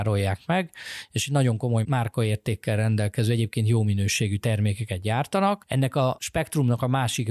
meg, és nagyon komoly márkaértékkel rendelkező, egyébként jó minőségű termékeket gyártanak. Ennek a spektrumnak a másik